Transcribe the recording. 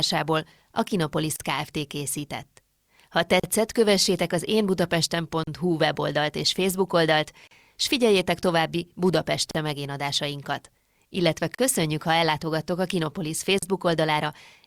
a Kinopolis Kft. készített. Ha tetszett, kövessétek az énbudapesten.hu weboldalt és Facebook oldalt, s figyeljétek további Budapest Temegén adásainkat. Illetve köszönjük, ha ellátogattok a Kinopolis Facebook oldalára,